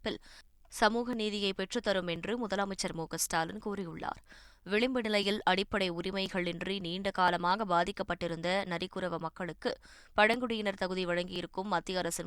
சமூக நீதியை பெற்றுத்தரும் என்று முதலமைச்சர் மு ஸ்டாலின் கூறியுள்ளார் விளிம்பு நிலையில் அடிப்படை உரிமைகளின்றி நீண்ட காலமாக பாதிக்கப்பட்டிருந்த நரிக்குறவ மக்களுக்கு பழங்குடியினர் தகுதி வழங்கியிருக்கும் மத்திய அரசின்